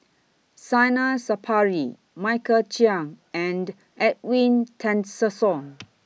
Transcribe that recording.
Zainal Sapari Michael Chiang and Edwin Tessensohn